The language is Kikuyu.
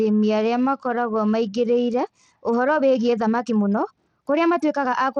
arĩmi arĩa makoragwo maingĩrĩire, ũhoro wĩgiĩ thamaki mũno, kũrĩa matuĩkaga a kũ